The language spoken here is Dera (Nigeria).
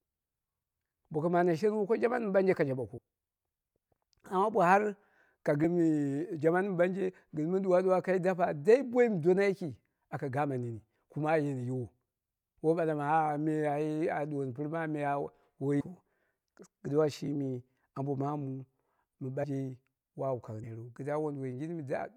Boko mane shengo ko jaman mɨ ɓanje ka jaɓoko amma bo har ka gɨre mɨ daman mɨ ɓanje gɨn mɨ ɗuwa ɗuwa kai dappa dai boim dona yiki aka gama nim kuma a yeni yiwo woi ɓala ma ah me a ye pɨrma woi yikiu. Kaduwa shimi ambo maamu mɨ ɓanje wawu kang neru kidda wondu wolgin mɨ da